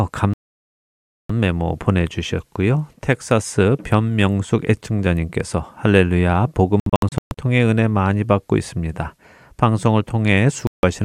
메모 보내주셨고요. 텍사스 변명숙 애청자님께서 할렐루야 복음 방송을 통해 은혜 많이 받고 있습니다. 방송을 통해 수고하시는